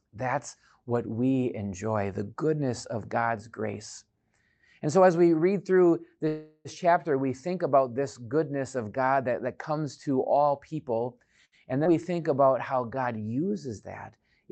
That's what we enjoy the goodness of God's grace. And so as we read through this chapter, we think about this goodness of God that, that comes to all people. And we think about how God uses that